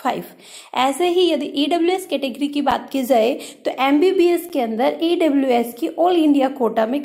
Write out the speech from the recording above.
five ऐसे ही यदि ई W S category की बात की जाए तो एम बी बी एस के अंदर ई डब्ल्यू एस की ऑल इंडिया कोटा में